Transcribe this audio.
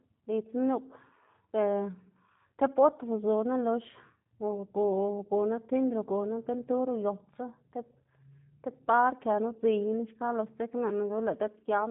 lidzná nup ti bot uzuná lox ugu- uguná tiner uguná pintur uyotsu tib tib bar këná udziyná xka lox dzekna lëꞌná uzula diꞌt gia